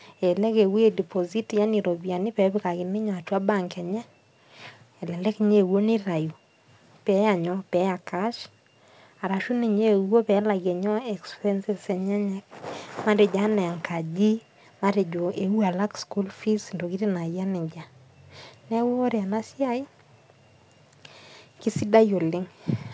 eewuo ai deposit yani ropiyiani pepikakini nyoo atua bank enye, elelek inye eewuo nitayu, peya nyoo, peya cash, arashu ninye eewuo pelakie nyoo, expenses. Matejo enaa enkaji, matejo eewuo alak school fees ntokiting nayia nejia. Neeku ore enasiai, kesidai oleng